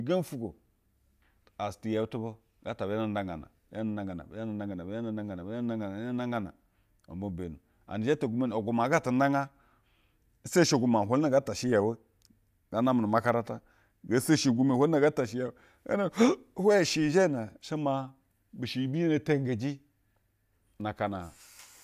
gembi fwugwo as iɛ yuɛ tubu gaata abe the na ndagana bi the na ndagana. bi zhe na ngdagna, bi zhe na ndagana bi zhe na ndagana, bi zhe na ndagana, iwe maa bu mbiyono and jete gumo, ugwumo ga tendagana ndeshi ugwuma ohwulo na ngaa ta she yeu, ngaa namɛ nu makarata, ngee seshi gemi ohwolu nangaa ta she yeu, nanati hwe she iyi ijena shemaa bi zhe na teyingeji na aka na.